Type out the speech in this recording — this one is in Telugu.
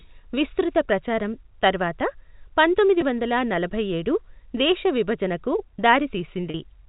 విస్తృత ప్రచారం తర్వాత పందొమ్మిది వందల నలభైఏడు దేశ విభజణ కు దారి తీసింది.